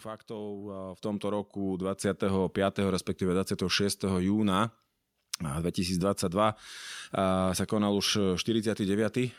faktov a e, v tomto roku 25. respektíve 26. júna 2022 sa konal už 49.